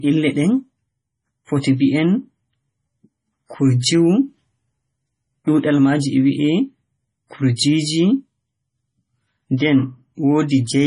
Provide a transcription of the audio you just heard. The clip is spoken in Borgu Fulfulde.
min nyonata ice fish kanjumbo min ɗo nyama ɗum sosai ngam ɗo butuɗum. Say bo mi anndi liɗɗi min nyonata tilapia. Ɗo fuu min ɗo